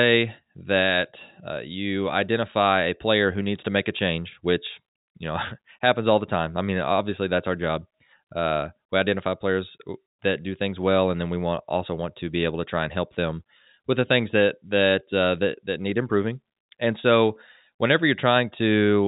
say that uh, you identify a player who needs to make a change, which you know happens all the time. I mean, obviously that's our job. Uh, we identify players that do things well, and then we want also want to be able to try and help them with the things that that uh, that that need improving. And so, whenever you're trying to